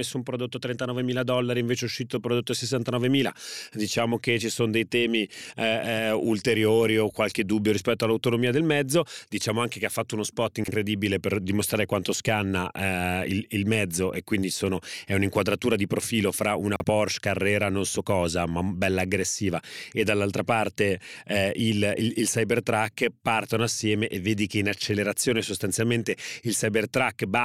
un prodotto 39 mila dollari, invece è uscito il prodotto 69 mila. Diciamo che ci sono dei temi eh, eh, ulteriori o qualche dubbio rispetto all'autonomia del mezzo. Diciamo anche che ha fatto uno spot incredibile per dimostrare quanto scanna eh, il, il, mezzo e quindi sono, è un'inquadratura di profilo fra una Porsche Carrera non so cosa, ma bella aggressiva, e dall'altra parte eh, il, il, il Cybertruck partono assieme e vedi che in accelerazione sostanzialmente il Cybertruck